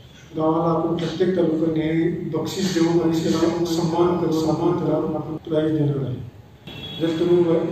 गावाला प्रत्येक बक्षीस देवन आणि त्याला सन्मान प्राइज देना त्याला प्राईज देणार आहे जर